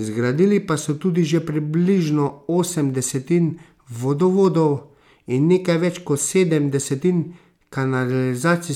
zgradili pa so tudi že približno osem desetin vodovodov in nekaj več kot sedem desetin kanalizacijskih